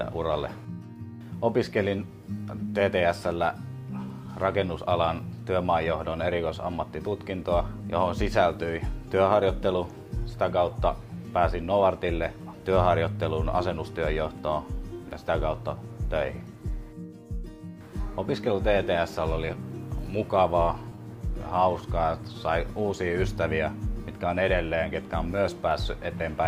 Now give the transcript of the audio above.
uralle. Opiskelin TTSllä rakennusalan työmaajohdon erikoisammattitutkintoa, johon sisältyi työharjoittelu. Sitä kautta pääsin Novartille työharjoitteluun asennustyönjohtoon ja sitä kautta töihin. Opiskelu TTS oli mukavaa ja hauskaa, sai uusia ystäviä, mitkä on edelleen, ketkä on myös päässyt eteenpäin